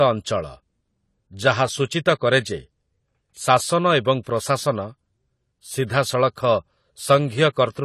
ଅଞ୍ଚଳ, ଯାହା ସୂଚିତ କରେ ଯେ ଶାସନ ଏବଂ ପ୍ରଶାସନ ସିଧାସଳଖ ସଂଘୀୟ